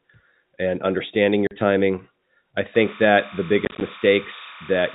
and understanding your timing. I think that the biggest mistakes that